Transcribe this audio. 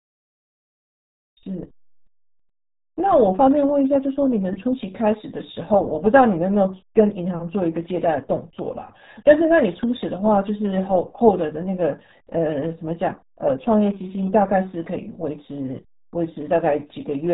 是。那我方便问一下，就说你们初期开始的时候，我不知道你们有没有跟银行做一个借贷的动作啦。但是，那你初始的话，就是后后的的那个呃，怎么讲？呃，创业基金大概是可以维持维持大概几个月